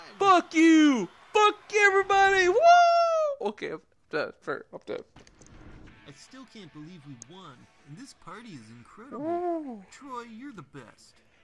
Fuck you. Fuck everybody. Woo. Okay, I'm done. Fair. I'm done. I still can't believe we won, and this party is incredible. Ooh. Troy, you're the best.